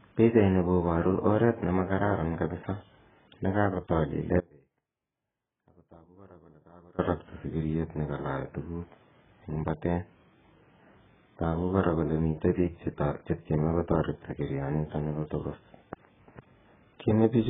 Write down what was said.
Pichaini koparu oret ne ma kararan kapsa ne kakotolile kakorarakta sikiriet ne kalae tuguk eng' patet. Tagu kora kole mi pik che tareti pik sikirianitoni ko tokos. Tieme